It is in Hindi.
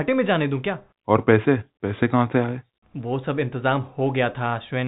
में जाने दू क्या और पैसे पैसे कहाँ से आए वो सब इंतजाम हो गया था अश्विन